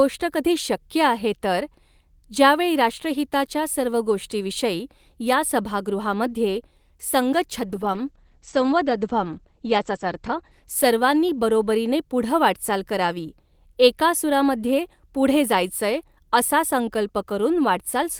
गोष्ट कधी शक्य आहे तर, ज्यावेळी राष्ट्रहिताच्या सर्व गोष्टीविषयी या सभागृहामध्ये संगच्छध्वम्, संवदध्वम् याचाच अर्थ सर्वांनी बरोबरीने पुढं वाटचाल करावी, एका सूरामध्ये पुढे जायचंय, असा संकल्प करून वाटचाल